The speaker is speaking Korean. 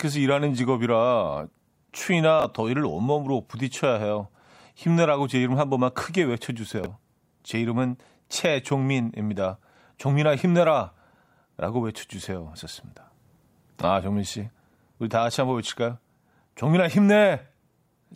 밖에서 일하는 직업이라 추위나 더위를 온몸으로 부딪혀야 해요. 힘내라고 제 이름 한 번만 크게 외쳐주세요. 제 이름은 최종민입니다. 종민아 힘내라! 라고 외쳐주세요. 하셨습니다. 아, 종민 씨. 우리 다 같이 한번 외칠까요? 정민아 힘내.